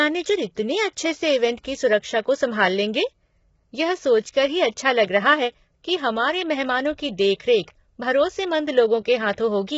Manager इतने अच्छे से ईवेंट की सुरक्षा को संभाल लेंगे! यह सोचकर ही अच्छा लग रहा है कि हमारे मेहमानों की देखरेख भरोसेमंद लोगों के हाथों होगी।